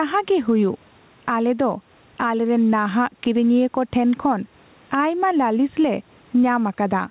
ᱡᱟᱦᱟᱜᱮ ᱦᱩᱭᱩᱜ, ᱟᱞᱮ ᱫᱚ ᱟᱞᱮᱨᱮᱱ ᱱᱟᱦᱟᱜ ᱠᱤᱨᱤᱧᱤᱭᱟᱹ ᱠᱚ ᱴᱷᱮᱱ ᱠᱷᱚᱱ ᱟᱭᱢᱟ ᱞᱟᱹᱞᱤᱥᱞᱮ ᱧᱟᱢ ᱟᱠᱟᱫᱟ